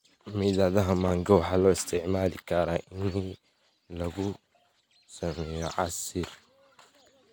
Midhaha mango waxaa loo isticmaali karaa in lagu sameeyo casiir.